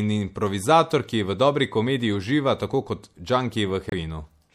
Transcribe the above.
in improvizator, ki v dobri komediji uživa tako kot džanki v heroinu.